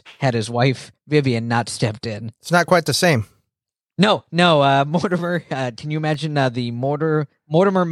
had his wife Vivian not stepped in. It's not quite the same. No, no, uh, Mortimer. Uh, can you imagine uh, the Mortar Mortimer